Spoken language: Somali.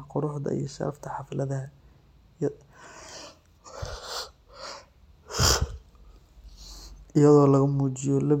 quruxda aroosyada,